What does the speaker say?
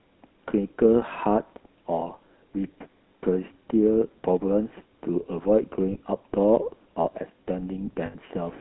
chronic heart or respiratory problems to avoid going outdoor or exerting themself